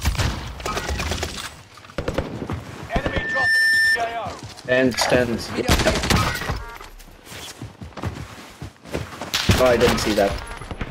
Enemy dropping into the AO. And stands. Oh, I didn't see that.